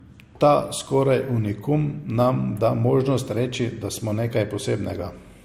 Ta skoraj unikum nam da možnost reči, da smo nekaj posebnega.